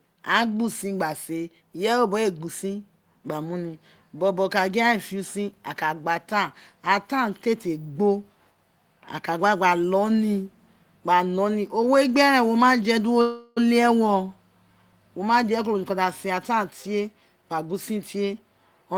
aghan gba win gba se ireye bobo ee gba usin gba mu ni bobo ka gin aghan ee e fe win aghan ka gba atan te te gbo aghan ka gba gba lo ni gba lo ni owo egbe eren wo ma je di wo la ewo wo ma je kiri wo ka da se atan tie gba gin win tie